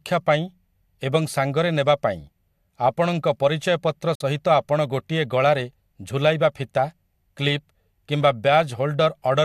ସୁରକ୍ଷାପାଇଁ ଏବଂ ସାଙ୍ଗରେ ନେବାପାଇଁ, ଆପଣଙ୍କ ପରିଚୟପତ୍ର ସହିତ ଆପଣ ଗୋଟିଏ ଗଳାରେ ଝୁଲାଇବା ଫିତା, କ୍ଲିପ୍‌ କିମ୍ବା ବ୍ୟାଜ୍ ହୋଲ୍‌ଡର ଅର୍ଡ଼ର